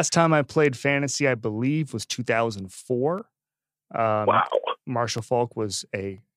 time I played fantasy, I believe, was 2004. Um, wow. Marshall Faulk was a